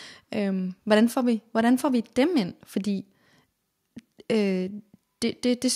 Ikke? Øh, hvordan, får vi, hvordan får vi dem ind? Fordi øh, det, det, det